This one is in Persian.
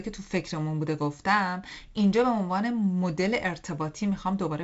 که تو فکرمون بوده گفتم اینجا به عنوان مدل ارتباطی میخوام دوباره